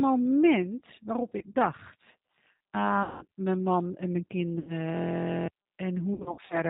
moment waarop ik dacht aan mijn man en mijn kinderen en hoe dan verder.